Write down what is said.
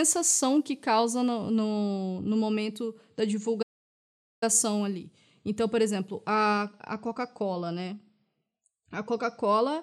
sensação que causa no, no, no momento da divulgação ali. Então, por exemplo, a, a Coca-Cola, né? A Coca-Cola,